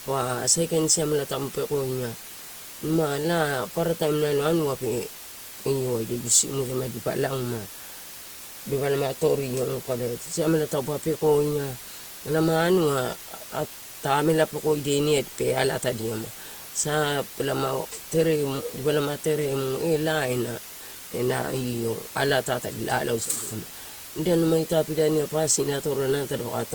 papaha, saikain siamela peko ia ma laa paparataim anua pe io waida iusimudia dipa lauma torio mu kada, siamela taupa pekoia elae ma anua ta amela pekoidia ine ai pe alatadiama sa e lama teremu, diapalama teremu e laa ena alatae tadi lalauma sadia, nida numa ita pidaniai pasin atorola nalo dapaka